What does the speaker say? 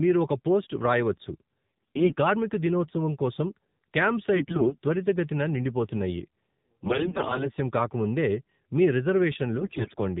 మీరు ఒక పోస్ట్ వ్రాయవచ్చు, 'ఈ కార్మిక దినోత్సవం కోసం క్యాంప్ సైట్లు త్వరితగతిన నిండిపోతున్నాయి! మరింత ఆలస్యం కాక ముందే మీ రిజర్వేషన్లు చేసుకోండి!